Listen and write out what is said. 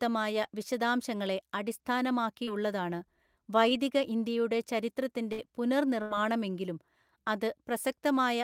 വിശദാംശങ്ങളെ അടിസ്ഥാനമാക്കിയുള്ളതാണ് വൈദിക ഇന്ത്യയുടെ ചരിത്രത്തിന്റെ പുനർനിർമ്മാണമെങ്കിലും അത് പ്രസക്തമായ